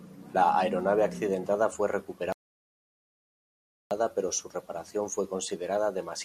La aeronave accidentada fue recuperada pero su reparación fue considerada demasiado